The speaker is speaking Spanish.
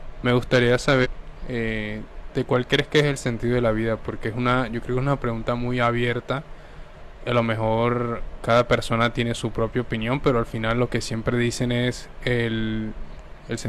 me gustaría saber eh, de cuál crees que es el sentido de la vida, porque es una, yo creo que es una pregunta muy abierta a lo mejor cada persona tiene su propia opinión, pero al final lo que siempre dicen es el, el